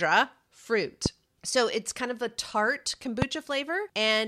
fruit. So it's kind of a tart kombucha flavor and